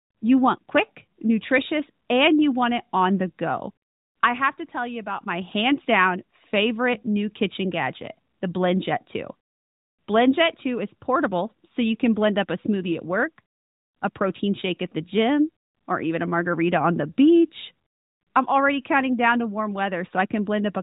You want quick, nutritious, and you want it on the go. I have to tell you about my hands down favorite new kitchen gadget, the BlendJet 2. BlendJet 2 is portable, so you can blend up a smoothie at work, a protein shake at the gym, or even a margarita on the beach. I'm already counting down to warm weather so I can blend up a